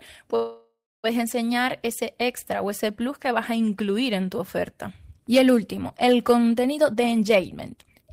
puedes enseñar ese extra o ese plus que vas a incluir en tu oferta. Y el último, el contenido de engagement.